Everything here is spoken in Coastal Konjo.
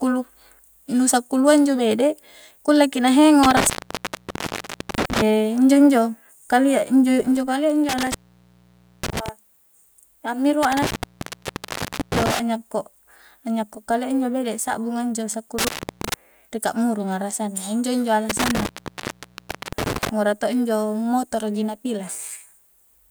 sakkulu-nu sakkulu a injo bede kulle ki na hengo injo-injo kalia injoinjo kalia injo ammirua anyakko-anyakko kalia a injo bede sa'bunga injo sakkulua ri ka'murunga inj-injo alasanna ngura to injo motoro ji na pile